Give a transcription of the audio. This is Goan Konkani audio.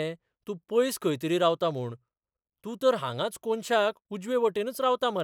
तूं पयस खंय तरी रावता म्हूण. तूं तर हांगांच कोनशाक उजवेवटेनच रावता